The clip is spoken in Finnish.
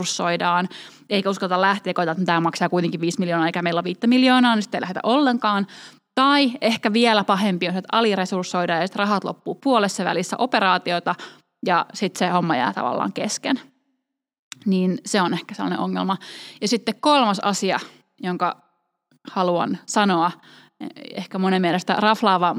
yliresurssoidaan, eikä uskota lähteä, koetaan, että tämä maksaa kuitenkin 5 miljoonaa eikä meillä ole 5 miljoonaa, niin sitten ei lähdetä ollenkaan. Tai ehkä vielä pahempi on, että aliresurssoidaan ja sitten rahat loppuu puolessa välissä operaatioita ja sitten se homma jää tavallaan kesken. Niin se on ehkä sellainen ongelma. Ja sitten kolmas asia, jonka haluan sanoa, ehkä monen mielestä raflaava,